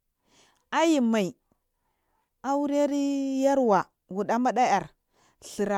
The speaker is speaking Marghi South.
aimai aure yarwa wudamada ar